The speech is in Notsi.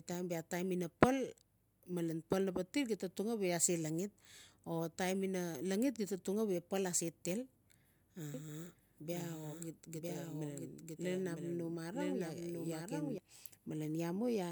taim bia taim ina pal malan pal na ba til gita tungaa we ase laxit o taim ina laxit gita tungaa we pal ase til bia o gita malan lalan abia no marang iaa ken malen iaa mu